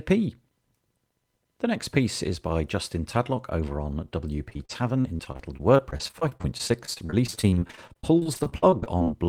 The next piece is by Justin Tadlock over on WP Tavern entitled WordPress 5.6 Release Team Pulls the Plug on